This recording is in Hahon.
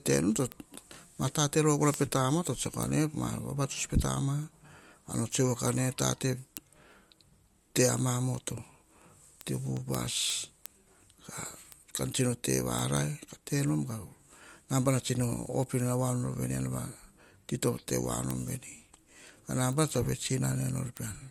tete nu matate rova kora pe tama to tsiakoane ma vavatsuts pe tama, ana tsoe kane atate tea mamoto. Te upas, kan tsino op inana nor awan ka vets inana ei pian